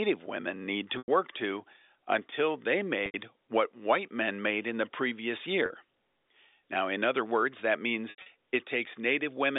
women need to work to until they made what white men made in the previous year. Now, in other words, that means it takes Native women